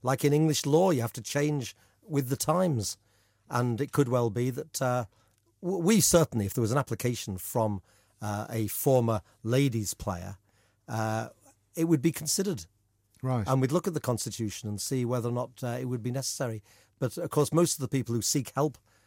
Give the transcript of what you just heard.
like in English law, you have to change with the times. And it could well be that uh, we certainly, if there was an application from uh, a former ladies player, uh, it would be considered. Right. And we'd look at the Constitution and see whether or not uh, it would be necessary. But of course, most of the people who seek help